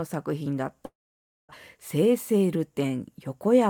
作品だった「生成ル展横